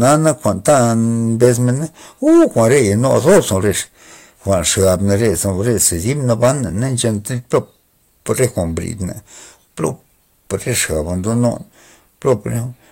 nak jwa'n ta mbes mena uuu jwa're nozoz jwa'reya jwa'n xabnare ze dib nabana na nchenta plopa re jwa'n bridna plopa re xaba ndonun plopa,